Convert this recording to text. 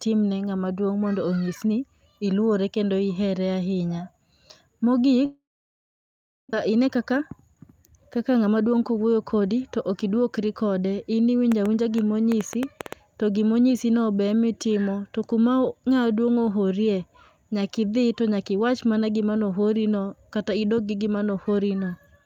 itim ne ngama duong mondo onyis ni iluore kendo ihere ahinya. Mogik ine kaka, kaka ngama duong kowuoyo kodi to ok iduokri kode in iwinjo awinja gima onyisi, to gima onyisni no be ema itimo to kuma nga duong oorie to nyaka idhi to nyaka iwach mana gimane oori no kata idog gi gima noori no